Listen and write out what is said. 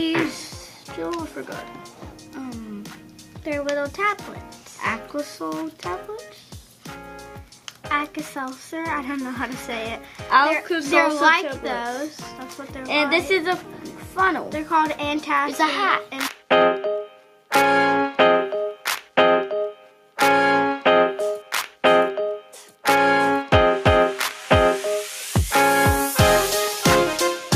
these? Still, I forgot. Um, they're little tablets. Aquasol tablets? Alka-Seltzer. I don't know how to say it. They're, they're like tablets. those. That's what they're and like. And this is a funnel. They're called antacid. It's a hat.